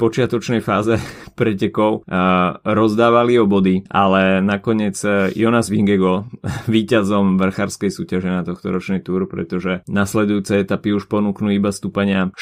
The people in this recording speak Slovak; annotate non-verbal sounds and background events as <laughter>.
počiatočnej fáze <laughs> pretekov rozdávali o body, ale nakoniec e, Jonas Vingego <laughs> víťazom vrchárskej súťaže na tohto ročnej túr, pretože nasledujúce etapy už ponúknú iba stúpania